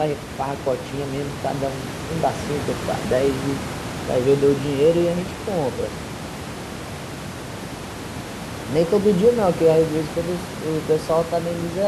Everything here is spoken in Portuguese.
faz farracotinha mesmo, cada um, um dá cinco, outro dá dez e vai ver, deu dinheiro e a gente compra. Nem todo dia não, que às vezes quando os- o pessoal tá meio miserável,